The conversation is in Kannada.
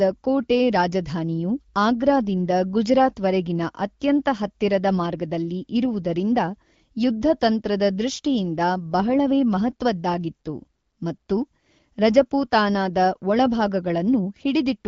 ಕೋಟೆ-ರಾಜಧಾನಿಯು ಆಗ್ರಾದಿಂದ ಗುಜರಾತ್‌ವರೆಗಿನ ಅತ್ಯಂತ ಹತ್ತಿರದ ಮಾರ್ಗದಲ್ಲಿ ಇರುವುದರಿಂದ ಯುದ್ಧತಂತ್ರದ ದೃಷ್ಟಿಯಿಂದ ಬಹಳವೇ ಮಹತ್ವದ್ದಾಗಿತ್ತು ಮತ್ತು ರಜಪೂತಾನಾದ ಒಳಭಾಗಗಳನ್ನು